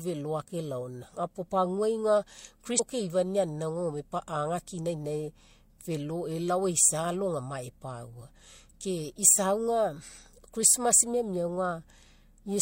felo ake laoaina, ga puo paguai aga keifania anina puo aga akina inae elao felo eisa alogama epaua. Ke isa aga christmas miamia aga,